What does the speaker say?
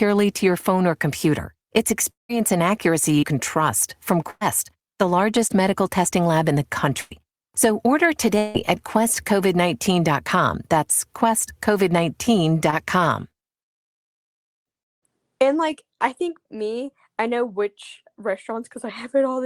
securely to your phone or computer. It's experience and accuracy you can trust from Quest, the largest medical testing lab in the country. So order today at questcovid19.com. That's questcovid19.com. And like, I think me, I know which restaurants because I have it all the